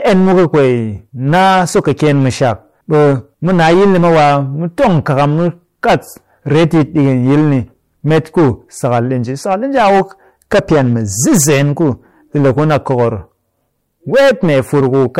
en mu kɨ kwee naa sokɨkyeen mu shak, ɓe mu naa yilni ma waa mu tong kakam. Mu kat retyit ɗikin yil ni met ku sakal ɗi nji. Sakal ɗi nji a ku kɨpyan mu zɨzeen ku ɗi le kun a kokor. Weet mee fur ku ku